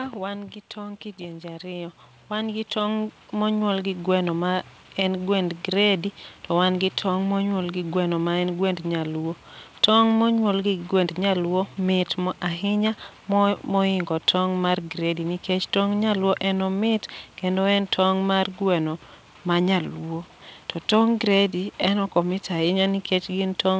wan gi tong' kidienje ariyo. Wan gi tong' monyuol gi gweno ma en gwend gredi, to wan gi tong' monyuol gi gweno ma en gwend nyaluo. Tong' monyuol gi gwend nyaluo mit ahinya moingo tong' mar gredi, nikech tong' nyaluo en omit kendo en tong' mar gweno ma nyaluo. Tong' gredi en ok omit ahinya nikech gin tong'